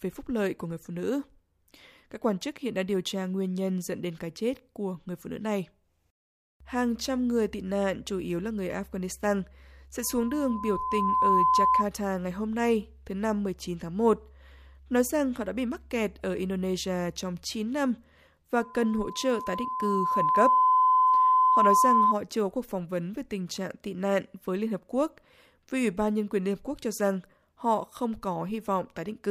về phúc lợi của người phụ nữ. Các quan chức hiện đã điều tra nguyên nhân dẫn đến cái chết của người phụ nữ này. Hàng trăm người tị nạn, chủ yếu là người Afghanistan, sẽ xuống đường biểu tình ở Jakarta ngày hôm nay, thứ Năm 19 tháng 1, nói rằng họ đã bị mắc kẹt ở Indonesia trong 9 năm – và cần hỗ trợ tái định cư khẩn cấp. Họ nói rằng họ chờ cuộc phỏng vấn về tình trạng tị nạn với Liên Hợp Quốc, vì Ủy ban Nhân quyền Liên Hợp Quốc cho rằng họ không có hy vọng tái định cư.